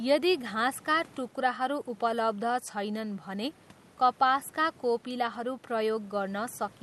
यदि घाँसका टुक्राहरू उपलब्ध छैनन् भने कपासका कोपिलाहरू प्रयोग गर्न